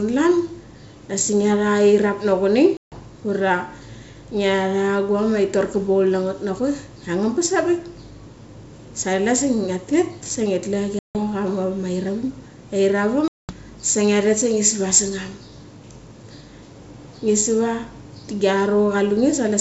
klan, da asik ngiat anga irap na chonei, ura ngiat anga guang ma tji thor cha baul nangat nachoi? Angabas avik, sa chule sa ngia tet sa ngi tlu ia giarocha ka mu ara ma iravam, sa ngia tet sa ngi svar sangam. Ngi swa di giaruacha cha lunge sa chule